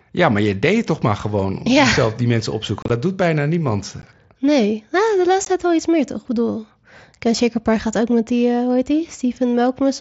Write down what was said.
Ja, maar je deed toch maar gewoon ja. zelf die mensen opzoeken. dat doet bijna niemand. Nee, nou, de laatste tijd wel iets meer toch? Ik bedoel, Ken Shaker Park gaat ook met die, uh, hoe heet die? Steven Melkmus